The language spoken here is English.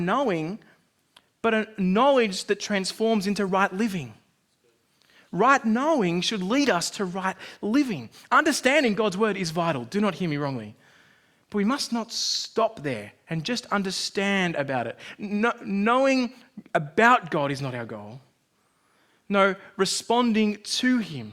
knowing, but a knowledge that transforms into right living. Right knowing should lead us to right living. Understanding God's word is vital. Do not hear me wrongly. But we must not stop there and just understand about it. No, knowing about God is not our goal. No, responding to Him,